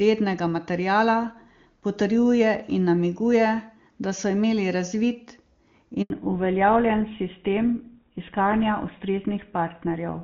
dednega materiala potrjuje in namiguje, da so imeli razvit uveljavljen sistem iskanja ustreznih partnerjev.